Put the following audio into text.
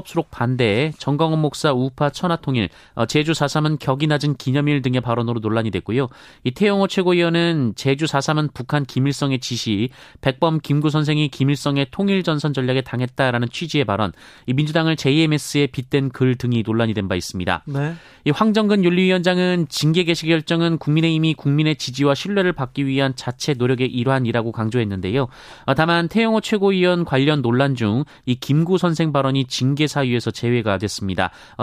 수록 반대에 정광훈 목사 우파 천하통일, 어, 제주 4.3은 격이 낮은 기념일 등의 발언으로 논란이 됐고요. 이태영호 최고위원은 제주 4.3은 북한 김일성의 지시, 백범 김구 선생이 김일성의 통일전선 전략에 당했다라는 취지의 발언, 이 민주당을 JMS에 빗댄 글 등이 논란이 된 바 있습니다. 네. 이 황정근 윤리위원장은 징계 개시 결정은 국민의힘이 국민의 지지와 신뢰를 받기 위한 자체 노력의 일환이라고 강조했는데요. 어, 다만 태영호 최고위원 관련 논란 논란 중이 김구 선생 발언이 징계 사유에서 제외가 됐습니다. 어,